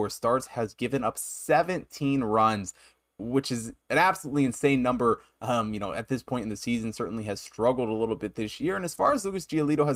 starts has given up 17 runs, which is an absolutely insane number um, you know, at this point in the season, certainly has struggled a little bit this year. And as far as Lucas Giolito has